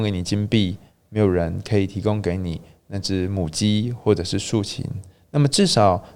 给你金币，没有人可以提供给你那只母鸡或者是竖琴，那么至少